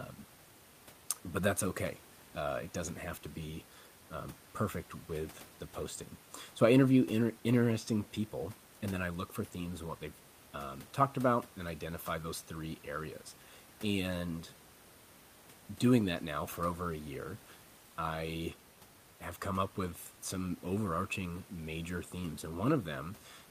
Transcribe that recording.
Um, but that's okay. Uh, it doesn't have to be um, perfect with the posting. So I interview inter- interesting people, and then I look for themes and what they've um, talked about, and identify those three areas. And doing that now for over a year, I have come up with some overarching major themes, and one of them